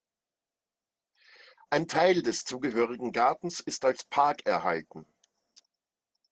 Ein Teil des zugehörigen Gartens ist als Park erhalten.